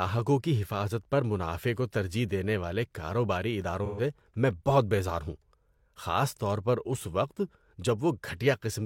گاہکوں کی حفاظت پر منافع کو ترجیح دینے والے کاروباری اداروں سے میں بہت بیزار ہوں، خاص طور پر اس وقت جب وہ گھٹیا قسم